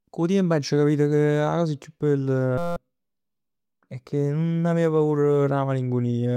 Cu 'o tiemp aggio capit che 'a cosa chiù bella è che nun avev paur d' 'a malincunia.